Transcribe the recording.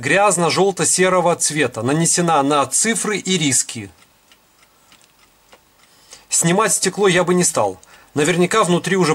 грязно-желто-серого цвета, нанесена на цифры и риски. Снимать стекло я бы не стал – Наверняка внутри уже